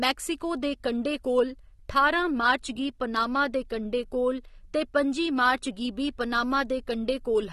Mexico दे कंढे कोल, ठारां मार्च गी पनामा दे कंढे कोल ते पं'जी मार्च गी बी पनामा दे कंढे कोल